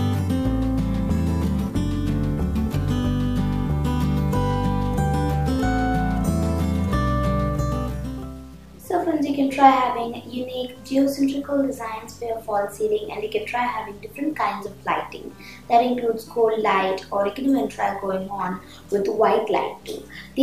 you can try having unique geocentrical designs for your false ceiling and you can try having different kinds of lighting. That includes cold light or you can even try going on with white light too.